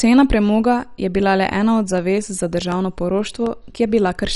Cena premoga je bila le ena od zavez za državno poroštvo, ki je bila